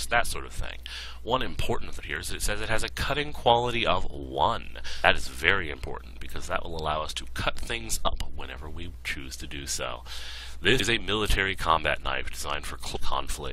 that sort of thing. One important thing here is that it says it has a cutting quality of 1. That is very important because that will allow us to cut things up whenever we choose to do so. This is a military combat knife designed for close conflict.